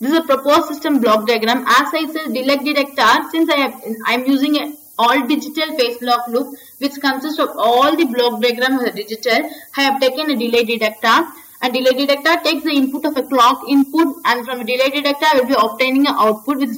this is a proposed system block diagram as I said delay detector since I have I am using an all digital phase lock loop which consists of all the block diagram digital I have taken a delay detector and delay detector takes the input of a clock input and from a delay detector will be obtaining an output which is